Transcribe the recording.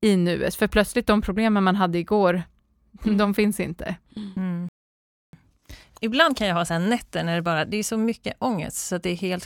i nuet, för plötsligt de problemen man hade igår, mm. de finns inte. Mm. mm. Ibland kan jag ha så nätter när det bara, det är så mycket ångest så det är helt